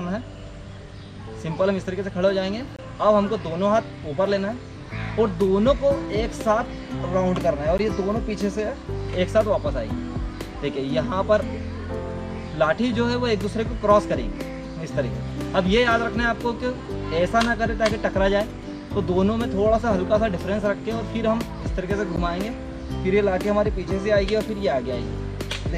है सिंपल हम इस तरीके से खड़े हो जाएंगे अब हमको दोनों हाथ ऊपर लेना है और दोनों को एक साथ राउंड करना है और ये दोनों पीछे से एक साथ वापस आएगी ठीक है यहाँ पर लाठी जो है वो एक दूसरे को क्रॉस करेंगे इस तरीके अब ये याद रखना है आपको कि ऐसा ना करें ताकि टकरा जाए तो दोनों में थोड़ा सा हल्का सा डिफरेंस रख के और फिर हम इस तरीके से घुमाएंगे फिर ये लाके हमारे पीछे से आएगी और फिर ये आगे आएगी